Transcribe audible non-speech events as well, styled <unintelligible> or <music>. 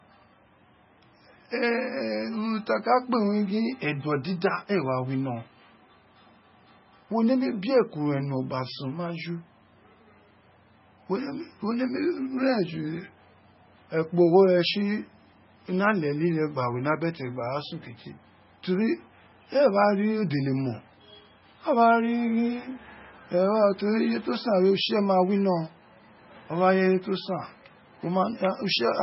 <unintelligible> urun ti aka kpe wun edon dida ee wa wino wo nemi biekun re no gna sun majin wo nemi ja okpo ogho ne sha kita teri ee wa ri odelemon a wa ri <hesitation> teri ireye to san <hesitation> a